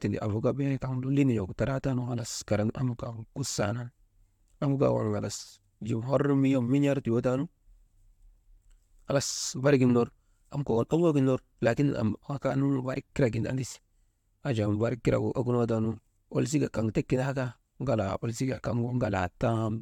tindi avuka, bee kaŋ lolii nin̰agu taraatanu halas karan am kan kusaanan, am kaa wey halas jiŋ hor wom min̰ar tiyoo taanu halas barik gin ner am kokon on̰go gin ner laakin am akaanu barik kirak gin anndasi, achan bari kirak gu okunoo taanu, ulsika kaŋ tek tindaaka, olsika kaŋgu ŋalaa tam